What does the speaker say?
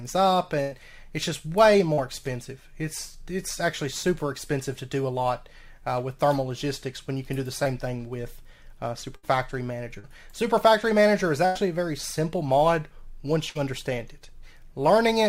things up and it's just way more expensive. It's, it's actually super expensive to do a lot uh, with thermal logistics when you can do the same thing with uh, Super Factory Manager. Super Factory Manager is actually a very simple mod once you understand it. Learning